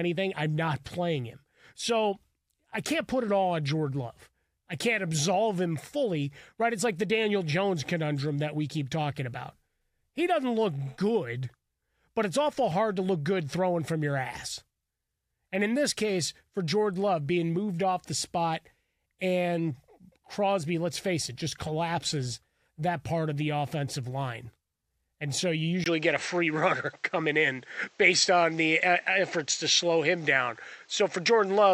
anything. I'm not playing him. So I can't put it all on Jordan Love. I can't absolve him fully, right? It's like the Daniel Jones conundrum that we keep talking about. He doesn't look good, but it's awful hard to look good throwing from your ass. And in this case, for George Love being moved off the spot and Crosby, let's face it, just collapses that part of the offensive line. And so you usually get a free runner coming in based on the uh, efforts to slow him down. So for Jordan Love,